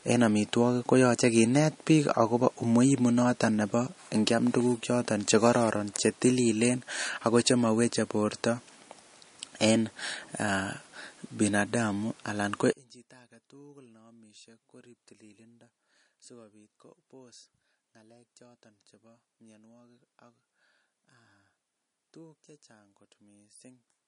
en amitwogik koyoche kinet biik akobo umuhimu noton nebo ngiam tuguk choton chekororon chetililen ako chemoweche borto en binadamu ana ko chito aketugul noton neomisye korib tililindo sikobit kobos ng'alek choton chebo mionwogik ak tuguk chechang kot missing